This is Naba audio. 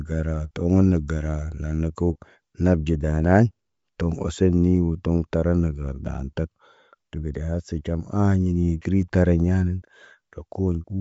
garato toman gara naana ko nab ɟidaana. Toŋg oseyni wo toŋg taranaa gal ɗaan tak. Tube daya see ɟam aaɲini yigi kiritariɲ ɲaanen, ta kuulu